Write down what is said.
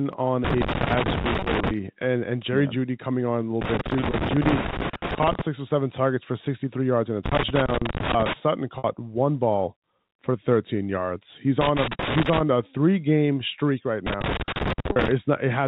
on a bad streak lately, and and Jerry yeah. Jeudy coming on a little bit too. Like Jeudy caught six or seven targets for 63 yards and a touchdown. Uh, Sutton caught one ball for 13 yards. He's on a he's on a three game streak right now, where it's not it hasn't